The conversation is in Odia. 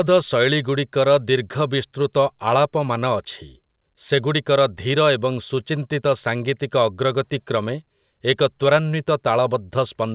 ଶୈଳୀଗୁଡ଼ିକର ଦୀର୍ଘ ବିସ୍ତୃତ ଆଳାପମାନ ଅଛି, ସେଗୁଡ଼ିକର ଧୀର ଏବଂ ସୁଚିନ୍ତିତ ସାଙ୍ଗୀତିକ ଅଗ୍ରଗତି କ୍ରମେ ଏକ ତ୍ୱରାନ୍ୱିତ ତାଳବଦ୍ଧ ସ୍ପନ୍ଦନ